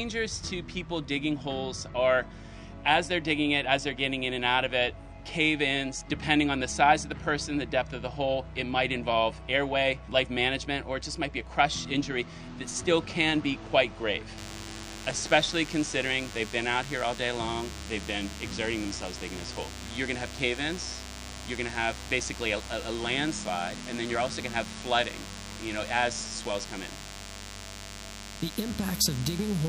dangers to people digging holes are as they're digging it, as they're getting in and out of it, cave ins, depending on the size of the person, the depth of the hole, it might involve airway, life management, or it just might be a crush injury that still can be quite grave especially considering they've been out here all day long, they've been exerting themselves digging this hole. You're gonna have cave-ins, you're gonna have basically a, a, landslide, and then you're also gonna have flooding, you know, as swells come in. The impacts of digging